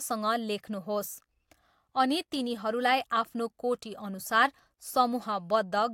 लेख्नुहोस् अनि तिनीहरूलाई आफ्नो कोटीअनुसार समूहबद्ध